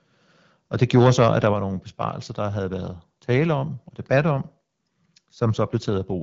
Og det gjorde så, at der var nogle besparelser, der havde været tale om og debat om, som så blev taget af